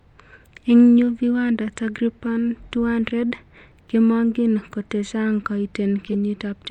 Eng nyu viwanda takriban 200 kemangin kotechang koiten kenyit ap